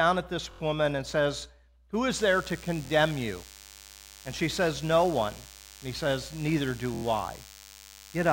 down at this woman and says, Who is there to condemn you? And she says, No one. And he says, Neither do I. Get up,